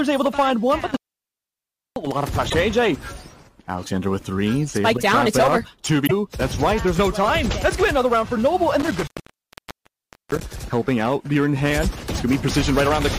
able to find one, lot of pressure's KJ. Alexander with three. Spike down, it's over. 2v2. That's right, there's no time. Let's get another round for Noble, and helping out, beer in hand. It's going to be precision right around the